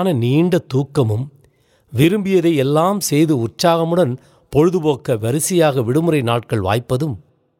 நீண்ட தூக்கமும் விரும்பியதை எல்லாம் செய்து உற்சாகமுடன் பொழுதுபோக்க வரிசையாக விடுமுறை நாட்கள் வாய்ப்பதும்